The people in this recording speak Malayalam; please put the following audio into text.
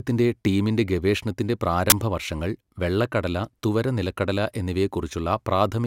ടീമിന്റെ ഗവേഷണത്തിന്റെ പ്രാരംഭ വർഷങ്ങൾ വെള്ള കടല, തുവര നിലക്കടല എന്നിവയെക്കുറിച്ചുള്ള പ്രാഥമിക